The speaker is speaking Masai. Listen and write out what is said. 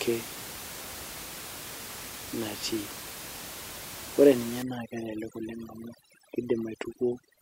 ake naati. Ore ninye naa kelelek oleng' amu kidim aitukuo